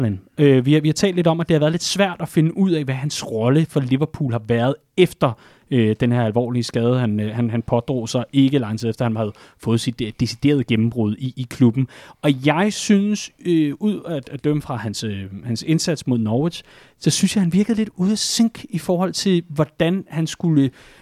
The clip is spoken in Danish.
Øh, vi, har, vi har talt lidt om, at det har været lidt svært at finde ud af, hvad hans rolle for Liverpool har været efter øh, den her alvorlige skade, han, øh, han, han pådrog sig ikke lang tid efter, han havde fået sit øh, deciderede gennembrud i, i klubben. Og jeg synes, øh, ud at, at dømme fra hans, øh, hans indsats mod Norwich, så synes jeg, han virkede lidt ude af sink i forhold til, hvordan han skulle,